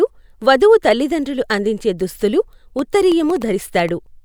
వధువు తల్లిదండ్రులు అందించే దుస్తులు, ఉత్తరీయము ధరిస్తాడు.